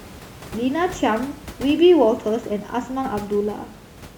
Lina Chiam Wiebe Wolters and Azman Abdullah